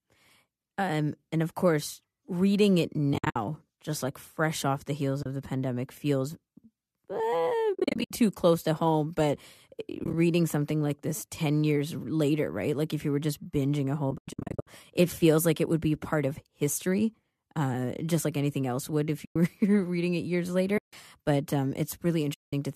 um, and of course, reading it now, just like fresh off the heels of the pandemic, feels eh, maybe too close to home, but reading something like this 10 years later, right? Like if you were just binging a whole bunch of Michael, it feels like it would be part of history. Uh, just like anything else would if were reading it years later. But um, it's really interesting to